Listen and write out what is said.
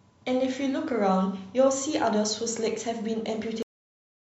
and if you look around you'll see others whose legs have been amputated